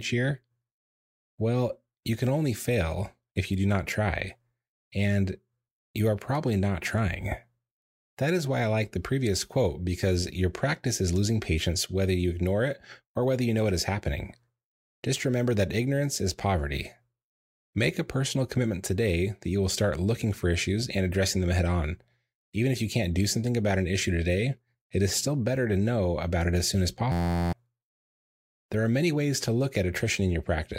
each year? Well, you can only fail if you do not try, and you are probably not trying. That is why I like the previous quote because your practice is losing patients whether you ignore it or whether you know it is happening. Just remember that ignorance is poverty. Make a personal commitment today that you will start looking for issues and addressing them head on. Even if you can't do something about an issue today, it is still better to know about it as soon as possible. There are many ways to look at attrition in your practice.